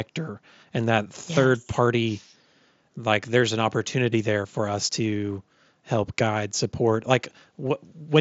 connector and that yes. third party like there's an opportunity there for us to help guide, support. Like wh- when